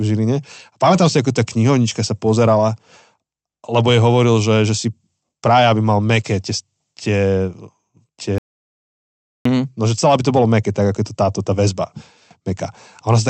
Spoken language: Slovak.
Žiline. A pamätám si, ako tá knihovnička sa pozerala, lebo jej hovoril, že, že si práve aby mal meké tie, tie, tie, Mm-hmm. No, že celá by to bolo meké, tak ako je to táto, tá väzba meká. A ona sa